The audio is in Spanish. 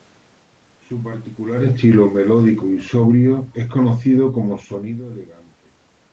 Su particular estilo, melódico y sobrio, es conocido como "Sonido Elegante".